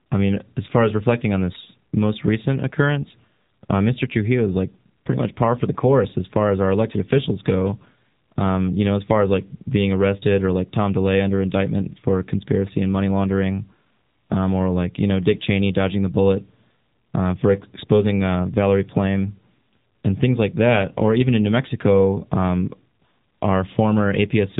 I mean, as far as reflecting on this most recent occurrence, uh, Mr. Trujillo is like pretty much par for the course as far as our elected officials go. Um, you know, as far as like being arrested or like Tom DeLay under indictment for conspiracy and money laundering, um, or like you know Dick Cheney dodging the bullet uh, for ex- exposing uh, Valerie Plame and things like that, or even in New Mexico, um, our former APS